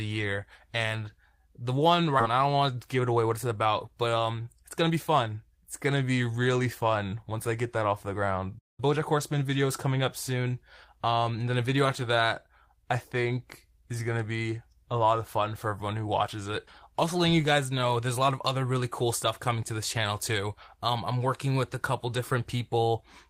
the year. And the one right one, I don't want to give it away what it's about, but um, it's gonna be fun. It's gonna be really fun once I get that off the ground. Bojack Horseman video is coming up soon. Um, and then a video after that, I think is gonna be a lot of fun for everyone who watches it. Also, letting you guys know, there's a lot of other really cool stuff coming to this channel too. Um, I'm working with a couple different people